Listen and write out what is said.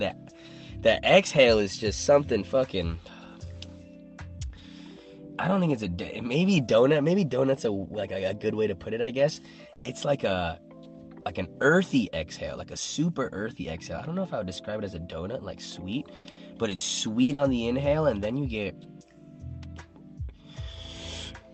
that that exhale is just something fucking I don't think it's a maybe donut. Maybe donut's a like a, a good way to put it. I guess it's like a like an earthy exhale, like a super earthy exhale. I don't know if I would describe it as a donut, like sweet, but it's sweet on the inhale, and then you get